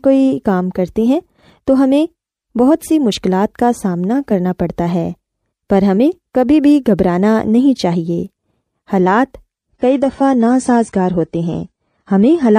کوئی کام کرتے ہیں تو ہمیں بہت سی مشکلات کا سامنا کرنا پڑتا ہے پر ہمیں کبھی بھی گھبرانا نہیں چاہیے حالات کئی دفعہ نا سازگار ہوتے ہیں ہمیں